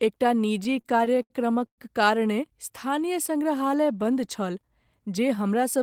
एकटा निजी कार्यक्रमक कारणेँ स्थानीय सङ्ग्रहालय बन्द छल, जे हमरासभक